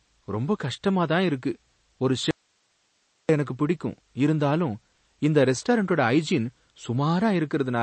கொஞ்சம் கஷ்டமா தான் இருக்கு, ஒரு எனக்கு பிடிக்கும், இருந்தாலும் இந்த ரெஸ்டாரண்ட்டோட ஹைஜீன் சுமாரா இருக்கறதுனால